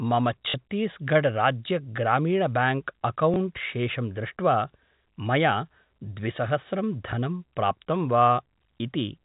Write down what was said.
मम छत्तिस्गढ राज्य ग्रामीण ब्याङ्क् अकौण्ट् शेषं दृष्ट्वा मया द्विसहस्रम् धनं प्राप्तं वा इति